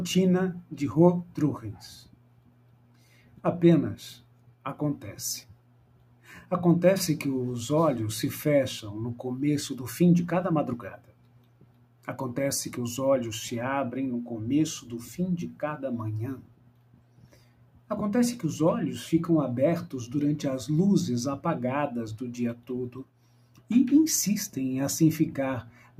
rotina de Rodrugens. Apenas acontece. Acontece que os olhos se fecham no começo do fim de cada madrugada. Acontece que os olhos se abrem no começo do fim de cada manhã. Acontece que os olhos ficam abertos durante as luzes apagadas do dia todo e insistem em assim ficar